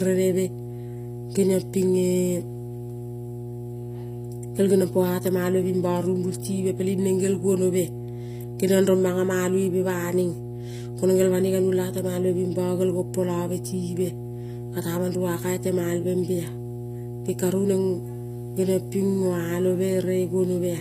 gerenebe. Geniong pinge gel geniong poea temalve bing bo pitibe koing neng gel guonobea, geniong rong mang maloi be benengea. Koneng gel banoi garuol ea temalve bing bo gompolobe tibea, kate mangrula tenalbemba bing karu neng ngeniong ping neoalove ere guonoi bea.